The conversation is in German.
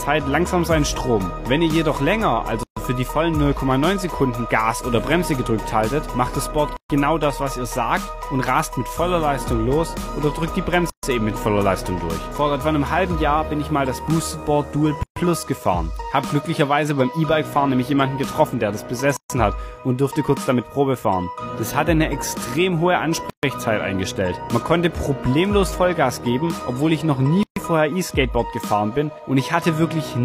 Zeit langsam seinen Strom. Wenn ihr jedoch länger, also für die vollen 0,9 Sekunden Gas oder Bremse gedrückt haltet, macht das Board genau das, was ihr sagt und rast mit voller Leistung los oder drückt die Bremse eben mit voller Leistung durch. Vor etwa einem halben Jahr bin ich mal das Boosted Board Dual Plus gefahren. Hab glücklicherweise beim E-Bike-Fahren nämlich jemanden getroffen, der das besessen hat und durfte kurz damit Probe fahren. Das hatte eine extrem hohe Ansprechzeit eingestellt. Man konnte problemlos Vollgas geben, obwohl ich noch nie vorher E-Skateboard gefahren bin und ich hatte wirklich